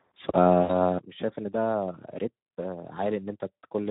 فمش شايف ان ده ريت آه، عالي ان انت كل